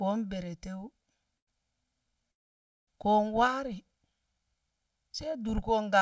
koon Bereteu, koon Waari, she Durkoon